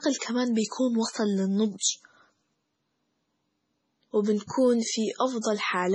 كمان بيكون وصل للنضج, وبنكون في أفضل حالاتنا